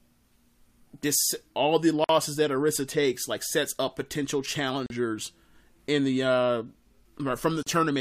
this all the losses that Arisa takes like sets up potential challengers in the uh from the tournament